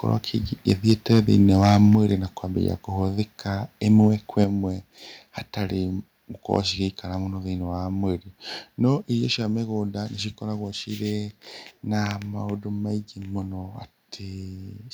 gĩthiĩte thĩ-inĩ wa mwĩrĩ na kũambia kũhũthĩka ĩmwe kwa ĩmwe hatarĩ gũkorwo cigĩikara mũno thĩ-ini wa mwĩrĩ. No irio cia mĩgũnda nĩ cikoragwo cirĩ na maũndũ maingĩ mũno, atĩ